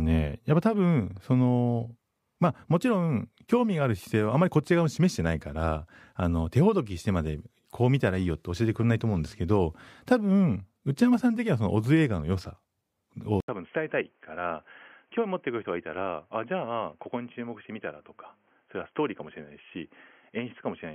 ね。やっぱ多分、その、まあもちろん興味がある姿勢はあまりこっち側も示してないから、あの、手ほどきしてまでこう見たらいいよって教えてくれないと思うんですけど、多分、内山さん的にはそのオズ映画の良さを多分伝えたいから、興味持ってくる人がいたら、あ、じゃあ、ここに注目してみたらとか、それはストーリーかもしれないし、演出かもしれない